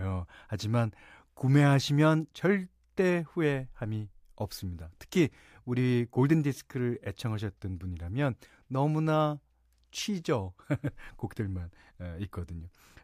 어, 하지만 구매하시면 절대 후회함이 없습니다. 특히 우리 골든 디스크를 애청하셨던 분이라면 너무나 취저 곡들만 어, 있거든요.